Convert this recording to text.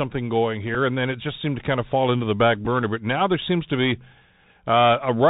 something going here, and then it just seemed to kind of fall into the back burner. But now there seems to be uh, a rush